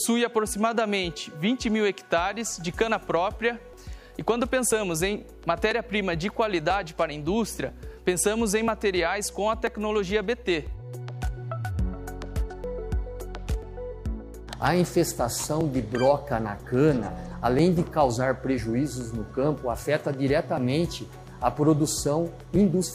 possui aproximadamente 20 mil hectares de cana própria. E quando pensamos em matéria-prima de qualidade para a indústria, pensamos em materiais com a tecnologia BT. A infestação de broca na cana além de causar prejuízos no campo, afeta diretamente a produção industrial.